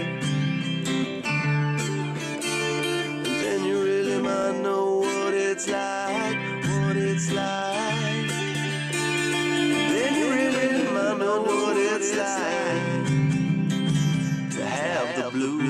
Then you really might know what it's like, what it's like. Then you really might know what it's like to have the